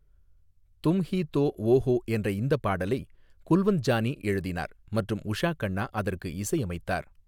தும் ஹி தோ வோ ஹோ' என்ற இந்தப் பாடலை குல்வந்த் ஜானி எழுதினார் மற்றும் உஷா கன்னா அதற்கு இசையமைத்தார்.